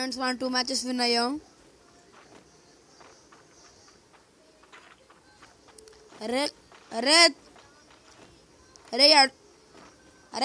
మనం two matches win అయ్యాం అరే అరే అరే అరే